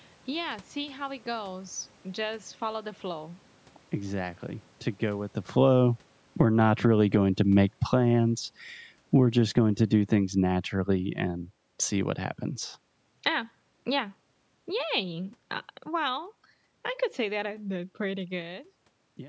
Yeah, see how it goes. Just follow the flow. Exactly. To go with the flow, we're not really going to make plans. We're just going to do things naturally and see what happens. Yeah. Oh, yeah. Yay. Uh, well, I could say that I did pretty good. Yeah,